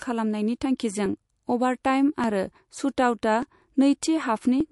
खालामनायनि थांखिजों, अभारटाइम आरो सुटआउटआ नैथि हाफनि